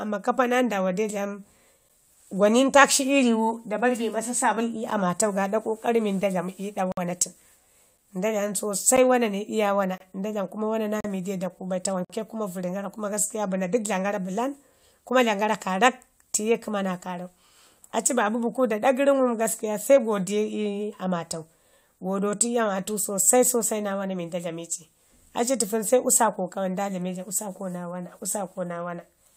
amman kapa naa ndaama de dlamu gwanintak shi ii riimu da bari bik masa saabul ii amatau gaaɗa ƙoƙari mii nda dlamu iiɗa wana tən. Nda dlamu sosai wana ne iya wana. Nda dlamu kuma wana naa mi de daku bai tamanke kuma vərən gara kuma gaskiya bəna dək dlamun gara bəlan kuma dlaman gara karak, tiye kəma naa kara Aci babu buku aɗa gərin ngum gaskiya se godiya ii amatau godoti amatau sosai sosai naa wana mii nda dlami ci. Aci təfein sai usaako nda dlame ja usanko naa wana, usaako naa wana